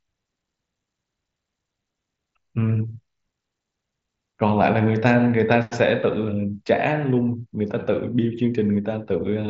ừ, còn lại là người ta người ta sẽ tự trả luôn người ta tự build chương trình người ta tự ờ,